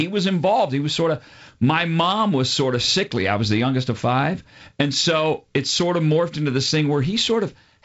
was involved. He was sort of, my mom was sort of sickly. I was the youngest of five. And so it sort of morphed into this thing where he sort of